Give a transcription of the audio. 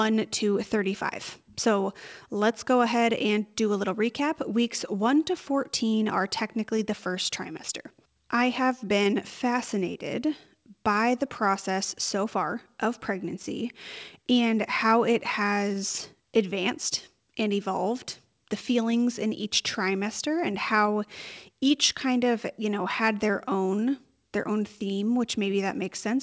1 to 35. So let's go ahead and do a little recap. Weeks 1 to 14 are technically the first trimester. I have been fascinated by the process so far of pregnancy and how it has advanced and evolved the feelings in each trimester and how each kind of, you know, had their own their own theme, which maybe that makes sense.